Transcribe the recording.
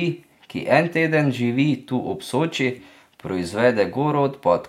ki en teden živi tu ob Soči, proizvede goro odpadkov.